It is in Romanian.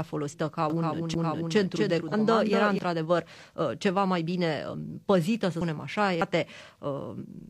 folosită ca un centru de comandă, era într-adevăr ceva mai bine păzită, să spunem așa, ridicate